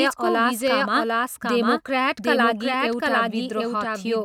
विजय अलास्कामा डेमोक्र्याटका लागि एउटा